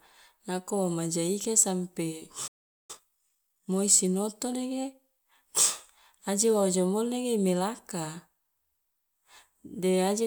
nako wo ma jaike sampe moi sinoto nege aje wa ojomol nege i melaka, de aje